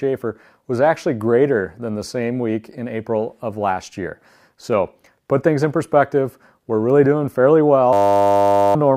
Shaffer was actually greater than the same week in April of last year. So put things in perspective, we're really doing fairly well.